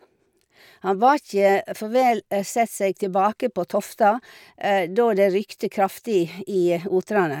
Han var ikke for vel satt seg tilbake på tofta da det rykket kraftig i otrene,